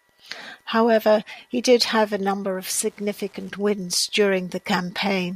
However, he did have a number of significant wins during the campaign.